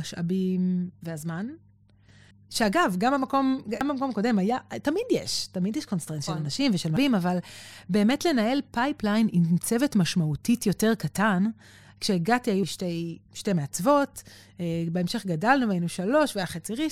המשאבים והזמן. שאגב, גם במקום, גם במקום הקודם היה, תמיד יש, תמיד יש קונסטרנט של נכון. אנשים ושל משאבים, אבל באמת לנהל פייפליין עם צוות משמעותית יותר קטן, כשהגעתי היו שתי, שתי מעצבות, אה, בהמשך גדלנו והיינו שלוש, והיה חצי